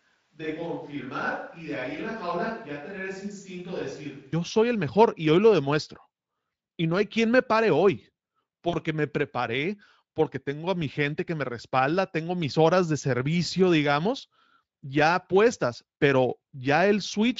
de confirmar y de ahí en la jaula ya tener ese instinto de decir, yo soy el mejor y hoy lo demuestro. Y no hay quien me pare hoy, porque me preparé, porque tengo a mi gente que me respalda, tengo mis horas de servicio, digamos, ya apuestas, pero ya el switch